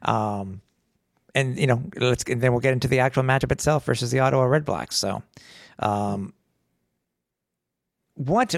Um, and you know, let's and then we'll get into the actual matchup itself versus the Ottawa Red Blacks. So, um, what